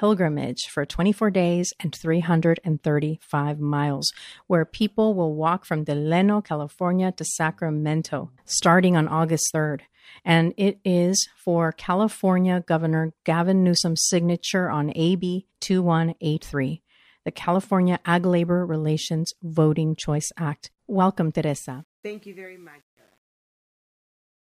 pilgrimage for 24 days and 335 miles, where people will walk from Delano, California to Sacramento starting on August 3rd. And it is for California Governor Gavin Newsom's signature on AB 2183, the California Ag Labor Relations Voting Choice Act. Welcome, Teresa. Thank you very much, Sarah. Can you